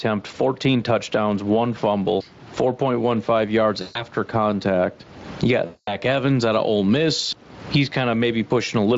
attempt, 14 touchdowns, one fumble, 4.15 yards after contact. You got Evans out of Ole Miss. He's kind of maybe pushing a little